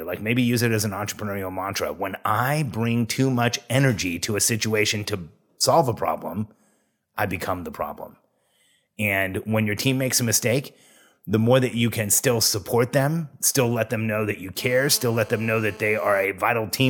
Like maybe use it as an entrepreneurial mantra. When I bring too much energy to a situation to solve a problem, I become the problem. And when your team makes a mistake, the more that you can still support them, still let them know that you care, still let them know that they are a vital team